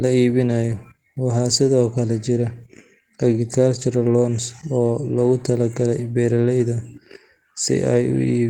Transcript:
makhaayadaha, iyo xitaa suuqyada waa weyn waxay